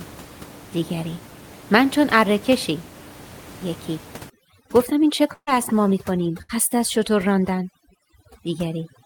دیگری من چون ارکشی یکی گفتم این چه کار است ما می کنیم خسته از شطور راندن دیگری خسته